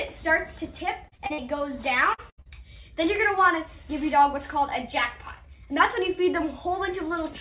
it starts to tip and it goes down, then you're gonna wanna give your dog what's called a jackpot. And that's when you feed them a whole bunch of little